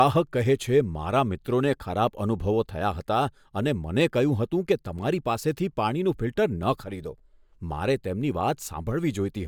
ગ્રાહક કહે છે, મારા મિત્રોને ખરાબ અનુભવો થયા હતા અને મને કહ્યું હતું કે તમારી પાસેથી પાણીનું ફિલ્ટર ન ખરીદો, મારે તેમની વાત સાંભળવી જોઈતી